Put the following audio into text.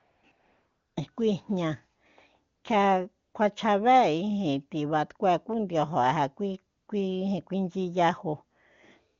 kui jña kjia kuachjabé tiba tkue kú ndiajo'e ja kui- kui minchyiyajo